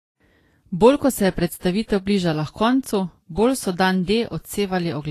Bolj ko se je predstavitev bližala h koncu, bolj so Dan D odsevali